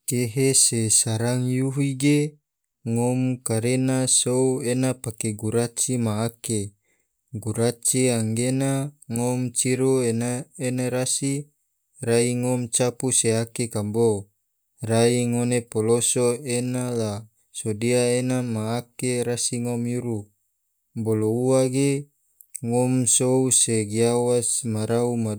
Kehe se sarahi yuhi ge, ngom kare na sou ena pake guraci ma ake, guraci anggena ngom ciru ene rasi, rai ngom capu se ake kambo, rai ngone poloso ena la sodia ena ma ake rasi ngom yuru bolo ua ge ngom sou se giawas marau